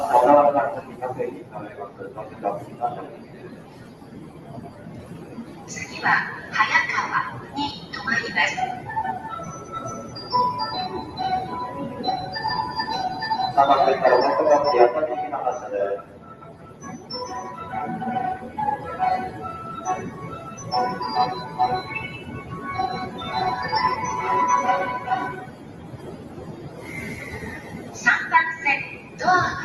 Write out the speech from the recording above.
車小田原から先各駅に変わります。次す。次は早川に止まります。3番からで